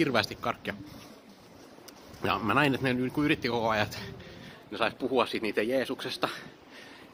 hirveästi karkkia. Ja mä näin, että ne yritti koko ajan, että ne sais puhua siitä niitä Jeesuksesta.